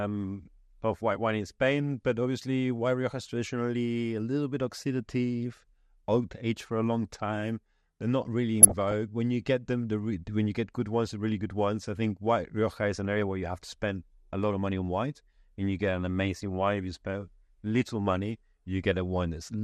um, of white wine in Spain, but obviously, Rioja is traditionally a little bit oxidative, old age for a long time. They're not really in vogue. When you get them, the re- when you get good ones, the really good ones, I think white Rioja is an area where you have to spend a lot of money on white, and you get an amazing wine. If you spend little money, you get a wine that's a